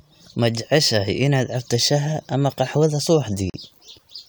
Ma jeceshahay inaad cabto shaaha ama qaxwada subaxdii?